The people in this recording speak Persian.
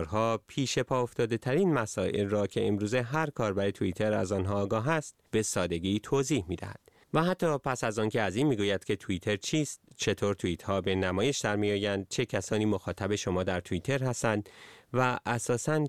پیش پا افتاده ترین مسائل را که امروزه هر کاربر توییتر از آنها آگاه است به سادگی توضیح می دهد. و حتی پس از آنکه از این میگوید که توییتر چیست چطور توییت ها به نمایش در میآیند چه کسانی مخاطب شما در توییتر هستند و اساسا